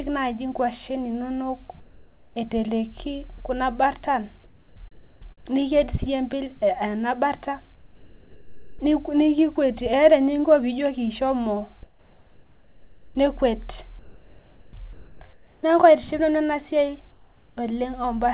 nai nkwashen inonok aiteleki kuna nartan niked sinyeyie ena barta nikikwetie eeta eninko pijoki nekwet neaku kaitiship anu enasiai olemg ombartan